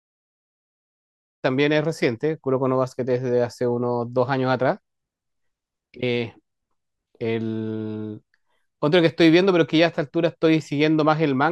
No, y, y de Kuroko no Basket también es reciente. Kuroko no Basket es de hace unos dos años atrás. Eh, el... Otro que estoy viendo, pero que ya a esta altura estoy siguiendo más el manga